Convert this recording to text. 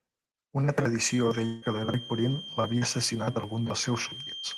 Una tradició deia que a l'heroi Corint l'havia assassinat algun dels seus súbdits.